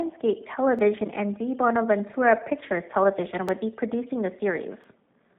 Lionsgate Television and Di Bonaventura Pictures Television would be producing the series.